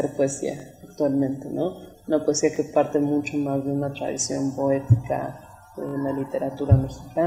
poesía actualmente, ¿no? una poesía que parte mucho más de una tradición poética de la literatura mexicana,